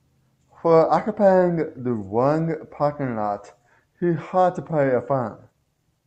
For occupying the wrong parking lot he had to pay a fine.